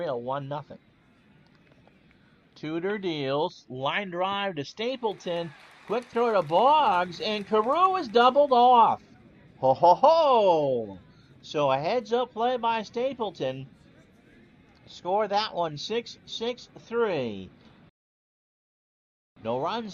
trail one nothing. Tudor deals, line drive to Stapleton, quick throw to Boggs, and Carew is doubled off. Ho ho ho! So a heads up play by Stapleton. Score that one 6 6 3. No runs,